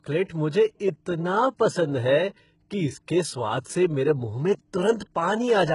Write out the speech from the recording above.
chocolate मुझे इतना पसंद है कि इसके स्वाद से मेरे मुह में तुरंत पानी आ